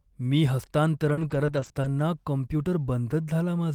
मी हस्तांतरण करत असताना कॉम्प्यूटर बंदच झाला माझा.